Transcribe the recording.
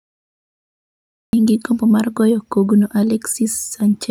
nigi gombo mar goyo kogno Alexis Sanchez